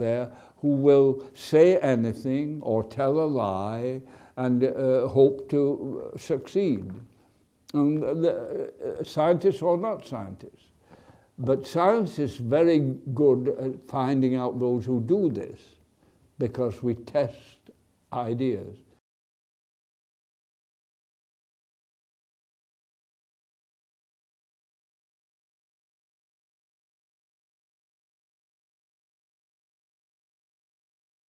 there who will say anything or tell a lie and uh, hope to uh, succeed. And the, uh, scientists or not scientists. But science is very good at finding out those who do this because we test ideas.